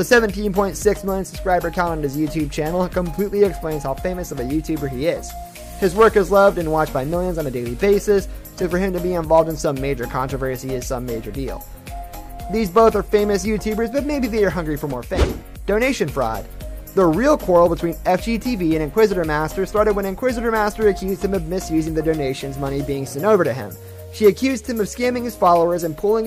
17.6 million subscriber count on his YouTube channel completely explains how famous of a YouTuber he is. His work is loved and watched by millions on a daily basis, so for him to be involved in some major controversy is some major deal. These both are famous YouTubers, but maybe they are hungry for more fame donation fraud. The real quarrel between FGTeeV and Inquisitor Master started when Inquisitor Master accused him of misusing the donations money being sent over to him. She accused him of scamming his followers and pulling